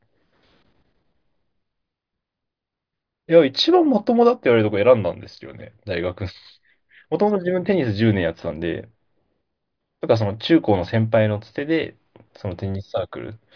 いや、一番まともだって言われるとこ選んだんですよね、大学。もともと自分テニス10年やってたんで、だからその中高の先輩のつてで、そのテニスサークル